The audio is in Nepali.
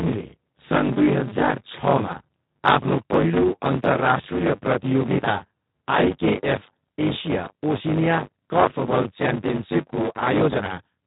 सन् दुई हजार छमा आफ्नो पहिलो अन्तर्राष्ट्रिय प्रतियोगिता आइकेएफ एसिया ओसिनिया कर्फबल च्याम्पियनसिपको आयोजना